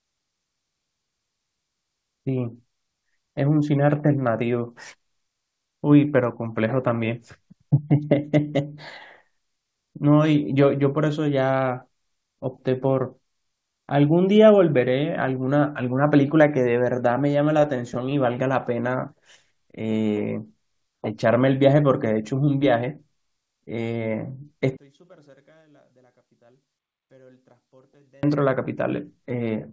sí, es un cine alternativo. Uy, pero complejo también. No, y yo, yo por eso ya opté por algún día volveré a alguna, alguna película que de verdad me llame la atención y valga la pena eh, echarme el viaje, porque de hecho es un viaje. Eh, estoy súper cerca de la, de la capital, pero el transporte dentro de la capital, eh,